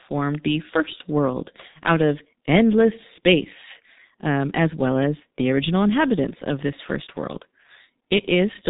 formed the first world out of endless space, um, as well as the original inhabitants of this first world. It is still